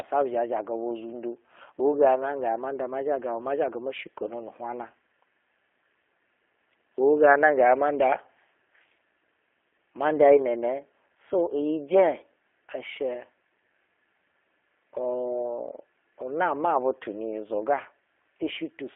zasa bi zhɛ shag abo zundo. Be zhe nanga ga na ma zha mo shikono ya nu hwana kwo gana nga zha manda manda yinɛnɛ so ijɛ ishɛ uu- nama butu nu ynyizo ga ishɛ